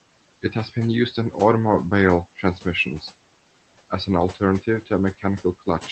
It has been used in automobile transmissions as an alternative to a mechanical clutch.